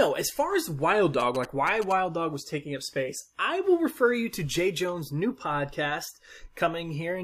know. As far as Wild Dog, like why Wild Dog was taking up space, I will refer you to Jay Jones' new podcast coming here in